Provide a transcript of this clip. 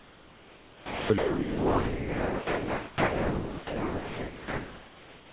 Esto le